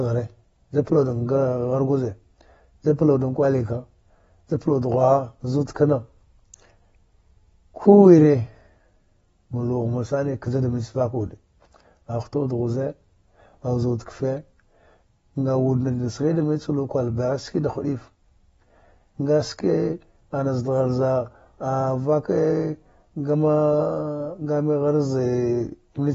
hire ju pla wuda hargwaza, to wude kwali ka, to pla wude zuda kena, ku wire ma luwa mur shine kaja da mine ca vka wuda, a hutu da ghwza, a wuza da kfe, a wude na da sihi mine ce luwa kur bagharaiva, ski da nɗuɗi. A ski a zdra, zaavka, a gamahara za ne ca